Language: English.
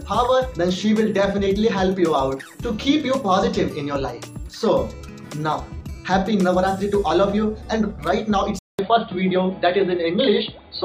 power, then she will definitely help you out to keep you positive in your life. So, now Happy Navaratri to all of you. And right now it's my first video that is in English.